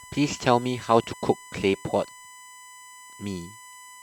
Please Tell Me How to Cook Clay Pot Mee